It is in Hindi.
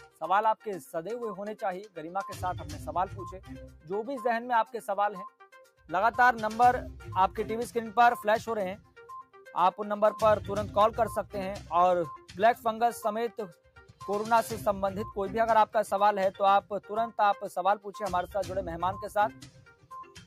सवाल आपके सदे हुए होने चाहिए गरिमा के साथ अपने सवाल पूछे जो भी जहन में आपके सवाल हैं लगातार नंबर आपके टीवी स्क्रीन पर फ्लैश हो रहे हैं आप उन नंबर पर तुरंत कॉल कर सकते हैं और ब्लैक फंगस समेत कोरोना से संबंधित कोई भी अगर आपका सवाल है तो आप तुरंत आप सवाल पूछें हमारे साथ जुड़े मेहमान के साथ